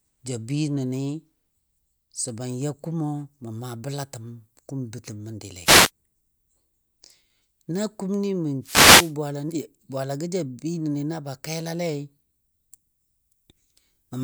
ja bəi nənɨ sə ban ya kumə mə maa bəlatəm kum bətəm məndile. Na kumnɨ mə kiyo bwaalanɨ bwaalagɔ ja bəi nənɨ na ba kelalei mə